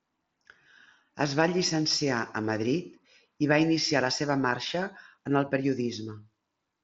Es va llicenciar a Madrid i va iniciar la seva marxa en el periodisme.